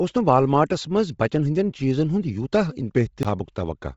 اوس نہٕ والمارٹس منٛز بچن ہنٛدین چیزن ہنز یوٗتاہ بہترین انتخابٖك توقع۔